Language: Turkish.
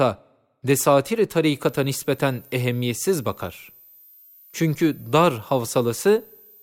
desatir-i tarikata nispeten ehemmiyetsiz bakar. Çünkü dar havsalası